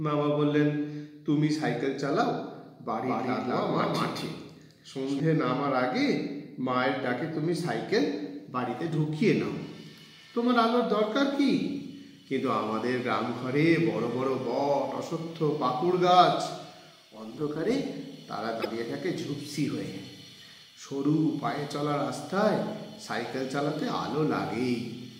বাবা বললেন তুমি সাইকেল চালাও বাড়ির লাগোয়া মাঠে সন্ধে নামার আগে মায়ের ডাকে তুমি সাইকেল বাড়িতে ঢুকিয়ে নাও তোমার আলোর দরকার কি কিন্তু আমাদের গ্রাম ঘরে বড় বড় বট অসত্য পাকুড় গাছ অন্ধকারে তারা দাঁড়িয়ে থাকে ঝুপসি হয়ে সরু পায়ে চলা রাস্তায় সাইকেল চালাতে আলো লাগেই